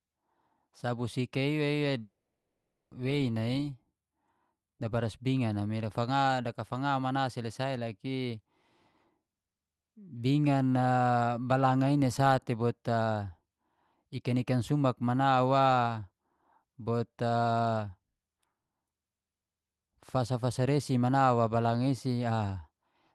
sabur sika ia ia dawei nai dabaras bingan a. Me dakafanga, dakafanga mana si selesai loka i bingan a, balanga i sate bot a, ikan-ikan sumak mana wa bot a fasa-fasa resi mana wa balangan isi a,